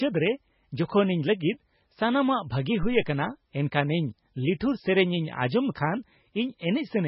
ᱨᱮ ᱡᱚᱠᱷᱚᱱ ᱤᱧ ᱞᱟᱹᱜᱤᱫ ᱥᱟᱱᱟᱢᱟᱜ ᱵᱷᱟᱜᱤ ᱦᱩᱭ ᱟᱠᱟᱱᱟ ᱮᱱᱠᱷᱟᱱ ᱤᱧ ᱞᱤᱴᱷᱩᱨ ᱥᱮᱨᱮᱧ ᱤᱧ ᱟᱸᱡᱚᱢ ᱠᱷᱟᱱ ᱤᱧ ᱮᱱᱮᱡ